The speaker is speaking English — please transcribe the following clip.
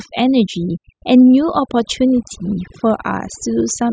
of energy and new opportunity for us to do some